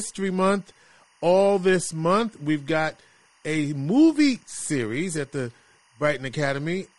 History Month. All this month, we've got a movie series at the Brighton Academy